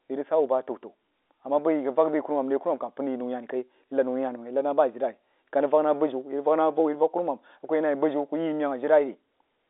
yi rig sah wuh bah a təu-təu anah bəa yi yi rig vak bəg yi kurumam ri a kurumam kal pəin nou-yani kai yi lahd nouyani mang yi lahd nah bah yi jiri ajilai yi kah rig vak nah bujiu yi rig vak nah avou yi rig vak kurumam a kuh yi nah yí bujiu a kuh yi yi məngha a jilai ri